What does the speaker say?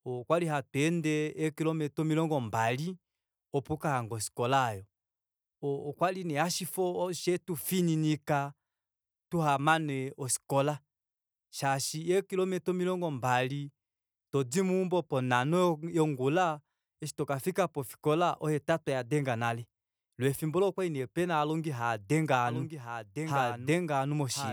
okwali hatweende eekilometer omilongo mbali opo ukahange ofikola aayo okwali nee shetufininika tuhamane ofikola shaashi eekilometa omilongo mbali todi meumbo ponhano yongula eshi tokafika pofikola pofikola ohetatu oyadenga nale loo efimbo olo opali nee ovalongi haadenge ovanhu haadenge ovanhu moshili